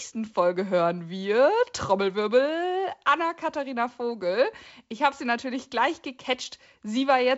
Folge hören wir Trommelwirbel Anna-Katharina Vogel. Ich habe sie natürlich gleich gecatcht. Sie war jetzt